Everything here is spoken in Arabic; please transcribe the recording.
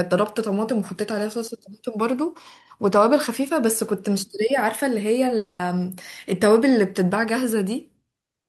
ضربت طماطم وحطيت عليها صلصة طماطم برضو وتوابل خفيفة بس كنت مشترية عارفة اللي هي ال- التوابل اللي بتتباع جاهزة دي